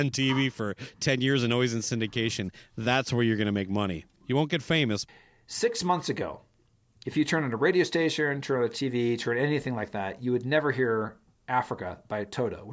TV for ten years and always in syndication. That's where you're going to make money. You won't get famous. Six months ago, if you turn on a radio station, turn on a TV, turn on anything like that, you would never hear "Africa" by Toto, which